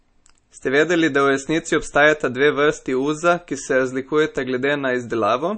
Ste vedeli, da v resnici obstajata dve vrsti uza, ki se razlikujeta glede na izdelavo?